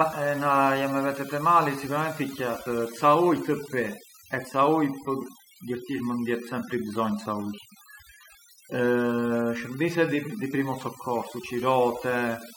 Ma na me vete te mali sicuramenti qell ca ujë të pi, e ca ujë pë’ gjërgjish mënd jet sempri mbzonjë ca ujë, shurbise di primu soccorsu, çirote,